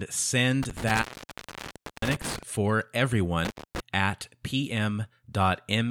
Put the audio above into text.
send for Everyone at pm.me.